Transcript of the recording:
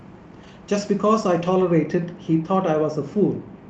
just because I tolerated he thought I was a fool